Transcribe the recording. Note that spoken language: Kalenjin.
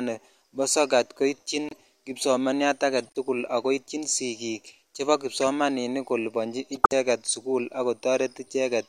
bo sokat komuch koityi kipsomaninik aketukul ak koityin sisik chepo kipsomaninik kolibonchi icheget sukulakotoret icheget